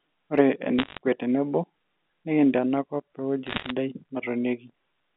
Ore enekikwet tenebo nekintaa enakop ewueji sidai natonieki.